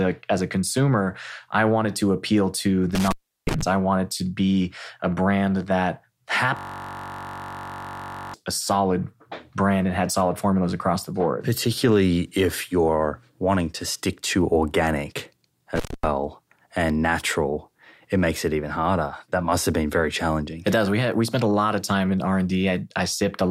a as a consumer, I wanted to appeal to the I wanted to be a brand that happened a solid brand and had solid formulas across the board. Particularly if you're wanting to stick to organic well and natural it makes it even harder. That must have been very challenging. It does. We had we spent a lot of time in R and I sipped a